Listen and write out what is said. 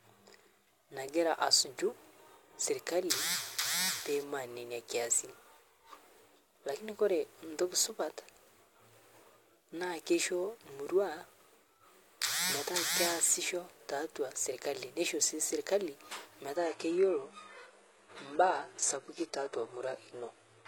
nagira asujuu sirkali peimaa nenia kiasin lakini kore ntoki supat naa keisho murua metaa keasisho taatua sirkali neisho sii sirkali metaa keyeloo mbaa sapukii taatua murua inoo.